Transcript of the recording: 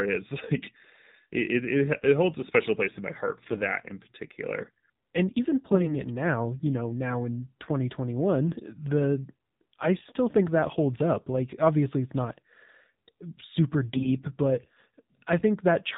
is. Like it it, it holds a special place in my heart for that in particular. And even playing it now, you know, now in 2021, the I still think that holds up. Like obviously it's not super deep, but I think that